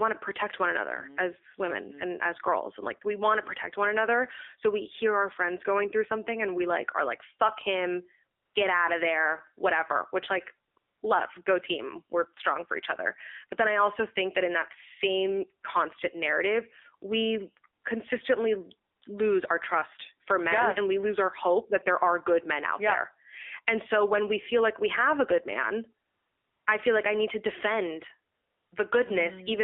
want to protect one another mm-hmm. as women mm-hmm. and as girls and like we want to protect one another so we hear our friends going through something and we like are like fuck him get out of there whatever which like love go team we're strong for each other but then i also think that in that same constant narrative we consistently lose our trust for men yeah. and we lose our hope that there are good men out yeah. there and so when we feel like we have a good man, I feel like I need to defend the goodness, mm-hmm. even